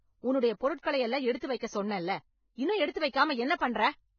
உன்னுடைய பொருட்களையெல்லாம் எடுத்து வைக்கச் சொன்னேன்ல இன்னும் எடுத்து வைக்காமா என்ன பண்ற